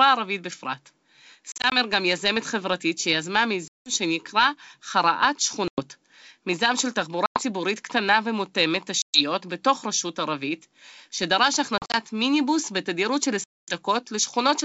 הערבית בפרט. סאמר גם יזמת חברתית שיזמה מיזם שנקרא חרעת שכונות. מיזם של תחבורה ציבורית קטנה ומותאמת תשתיות בתוך רשות ערבית, שדרש הכנסת מיניבוס בתדירות של 20 דקות לשכונות של